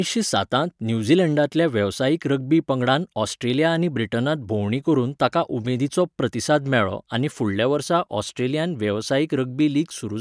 सातांत न्यूझीलंडांतल्या वेवसायीक रग्बी पंगडान ऑस्ट्रेलिया आनी ब्रिटनांत भोंवडी करून ताका उमेदीचो प्रतिसाद मेळ्ळो आनी फुडल्या वर्सा ऑस्ट्रेलियांत वेवसायीक रग्बी लीग सुरू